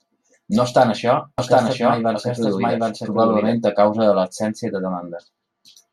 No obstant això, aquestes mai van ser produïdes, probablement a causa d'absència de demanda.